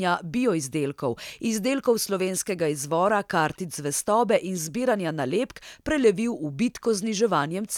bioizdelkov, izdelkov slovenskega izvora, kartic zvestobe in zbiranja nalepk prelevil v bitko z zniževanjem